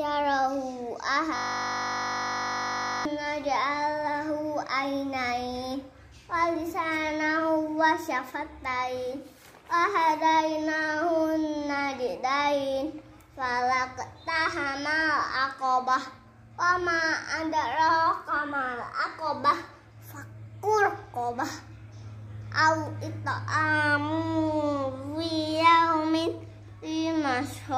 yarahu ahad naj'alahu ainain walisanahu wa syafatain wahadainahun najdain falak tahamal akobah wama adaraka mal akobah rumah au ita amu riau min timas